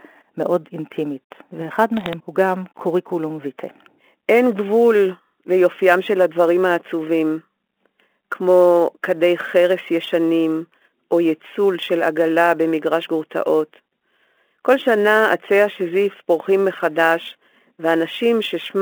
מאוד אינטימית, ואחד מהם הוא גם קוריקולום ויטה. אין גבול ליופיים של הדברים העצובים. כמו כדי חרס ישנים, או יצול של עגלה במגרש גורטאות. כל שנה עצי השזיף פורחים מחדש, ואנשים ששמם